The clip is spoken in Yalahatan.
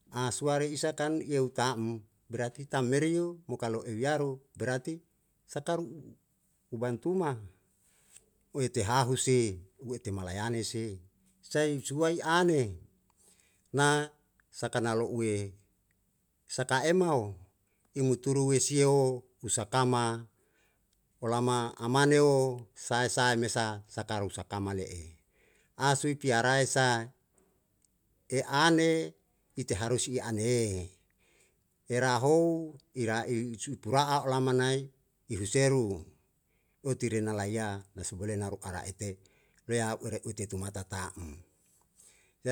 Asuare isa kan yeu ta'm berati ta'm merio mo kalu euyaru berati sakaru u bantuma uete hahu se uete malayane se sai suai ane na sakana lo'ue saka emao imuturu wesio usakama olama amaneo sae sae mesa sakaru sakama le'e. sui piarae sa e ane ite harus i ane era hou ira i si puru'a olama nai i huseru oiteria nalea na si boleh na ru araite lea u ere ite tumata ta'm,